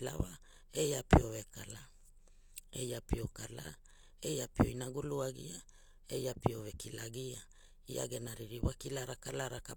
kila wa e ia pio ve kala e ia pio kala e pio inagulu agia e ia pio ve kilagia ia gena ririwa kilara kalra